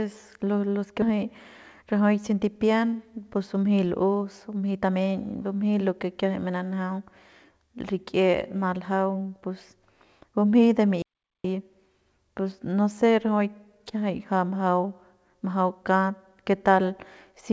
es los que kiajay rajuik se ndipian pus bumjei l'us bumjey tameiñ bumjey lo que kiajay mananjaung rik'iet mat l'jaung pus bumjey de mi'ia y pus no se rajuik kiajay ja majau majau kat que tal si